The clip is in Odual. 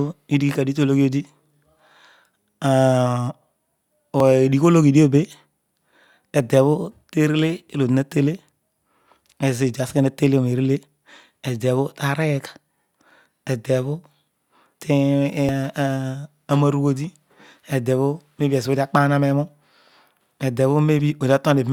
adigh tologhodi edighologhi dio be edebho terele olo odi hatele ezo odi aseghe natehoor perele edebho taregh edebho edebho naybe ezor odi akoria n'ewu edebho reaybe di atuan